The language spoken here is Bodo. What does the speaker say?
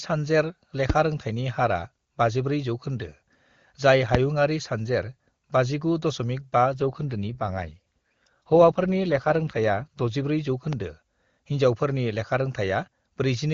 सानजेर लेखारोंथायनि हारआ 54 जौखोन्दो, जाय हायुंआरि सानजेर 59.5 जौखोन्दोनि बाङाइ: हौवाफोरनि लेखारोंथाया 64 जौखोन्दो, हिनजावफोरनि लेखारोंथाया 42